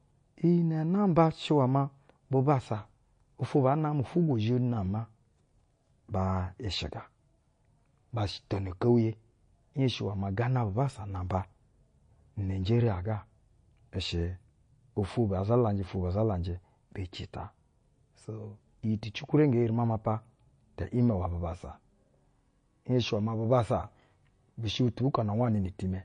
iyi nɛ namba shɛ iwɛ maa, bubassa ofwo baa namɛ ufwugo zhɛ nama ba ishiga bo tono ukewuye, nhenshi maa gana bubassa namba nu unaijeriya ha ishɛ ofwo baa zalanjɛ baa zalanjɛ bee ci ta. Nu gana ata iyi ti cikure nge eri ma mapa tɛ imɛ iwɛ bubassa nhenshi iwɛ maaa bubassa, shɛ butu bu ko na wanɛ ni-itimɛ.